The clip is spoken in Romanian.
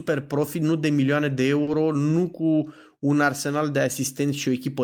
super profit, nu de milioane de euro, nu cu un arsenal de asistenți și o echipă